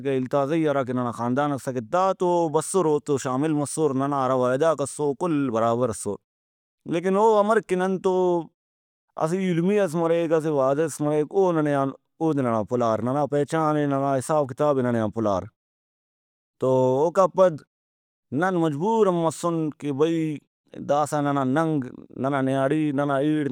التازئی ہراکہ ننا خاندان اسکہ دا تو بسر اوتو شامل مسر ننا ہرا وعدہ غاک اسو او کل برابر اسو۔ لیکن او امر کہ ننتو اسہ ایلمی ئس مریک اسہ وعدہ ئس مریک او ننے آن اودے ننا پُلار ننا پنچانے ننا حساب کتابے ننے آن پُلار۔ تو اوکا پد نن مجبور ہم مسُن کہ بھئی داسہ ننا ننگ ننا نیاڑی ننا ایڑ